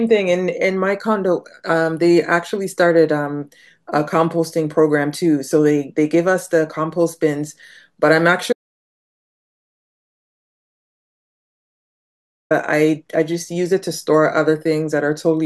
thing. In in my condo, um, they actually started um, a composting program too. So they they give us the compost bins, but I'm actually but I I just use it to store other things that are totally